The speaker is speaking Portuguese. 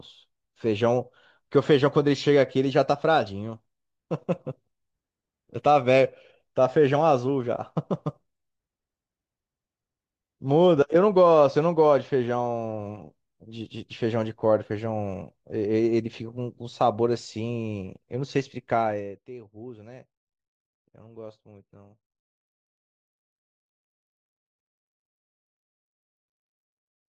moço. Feijão. Porque o feijão, quando ele chega aqui, ele já tá fradinho. Já tá velho. Tá feijão azul já. Muda. Eu não gosto, eu não gosto de feijão de, de- de feijão de corda, feijão. e- e- Ele fica com um sabor assim. Eu não sei explicar, é terroso, né? Eu não gosto muito, não.